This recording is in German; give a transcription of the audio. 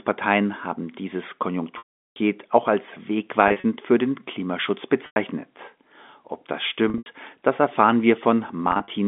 Regierungsparteien haben dieses Konjunkturpaket auch als wegweisend für den Klimaschutz bezeichnet. Ob das stimmt, das erfahren wir von Martin